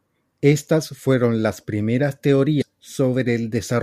Estas fueron las primeras teorías sobre el